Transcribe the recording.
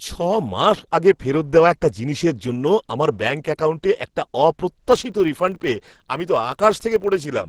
ছ মাস আগে ফেরত দেওয়া একটা জিনিসের জন্য আমার ব্যাঙ্ক অ্যাকাউণ্টে একটা অপ্রত্যাশিত রিফাণ্ড পেয়ে আমি তো আকাশ থেকে পড়েছিলাম।